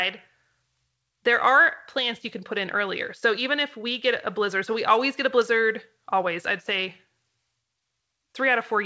there are plants you can put in earlier. So even if we get a blizzard, so we always get a blizzard, always, I'd say three out of four